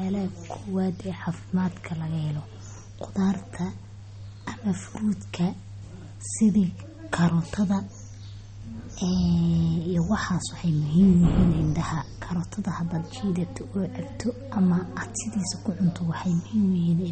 mid yihiin cuntooyinka ugu muhiimsan ee jidhka bini’aadamku u baahan yahay si uu u ahaado mid caafimaad qaba. Waxay hodan ku yihiin fiitamiino Waxaa sidoo kale la ogaaday in cunista khudraddu ay yareyso halista cudurrada wadnaha, kansarka, iyo cayilka xad-dhaafka ah. Dadka si joogto ah u cuna khudrad waxay leeyihiin jidh firfircoon, maqaar nadiif